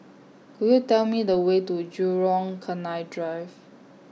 Could YOU Tell Me The Way to Jurong Canal Drive